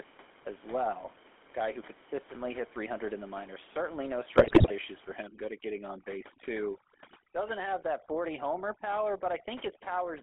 as well. Guy who consistently hit 300 in the minors. Certainly no strikeout issues for him. Good at getting on base too. Doesn't have that 40 homer power, but I think his power is